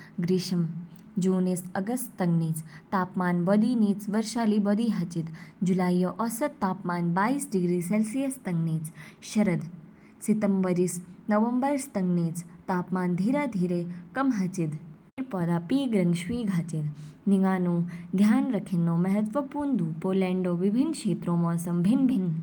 ग्रीष्म, जून ईस अगस्त तंग निच, तापमान बौधि निच वर्षा ली बौधि हाचिद, जुलाईऔ औसत तापमान बाईस डिग्री सेलसियस तंग निच। शरद, सितंबर स नवंबर तंग निच तापमान धीरे धीरे कम हाचिद पेड़पौधा पीग रंग शवीग हाचिद। निंगानु ध्यान रखेन्नौ महत्वपूर्ण दु पोलैंड ऊ विभिन्न क्षेत्रों मौसम भिन्न भिन्न